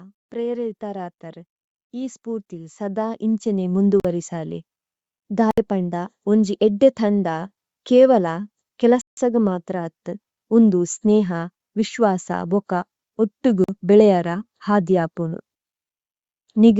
പ്രേരെയിദ്ധരാതരു ഇസ്പൂര്തി സദാ ഇംചനെ മുംദുവരിസാലു। ദായപംഡാ ഉംജി എഡ്ഡെ തംഡാ കേവലാ കിലസഗു മാത്രാത്തു ഉംദു സ്മേഹാ, വിശ്വാസാ, ഒകാ, ഒട്ടുഗു ബിളെയാരാ ഹാധ്യാപുനു।